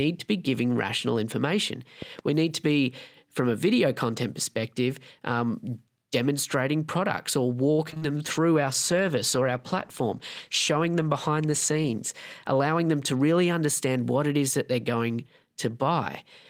need to be giving rational information. We need to be, from a video content perspective, um, demonstrating products or walking them through our service or our platform, showing them behind the scenes, allowing them to really understand what it is that they're going to buy.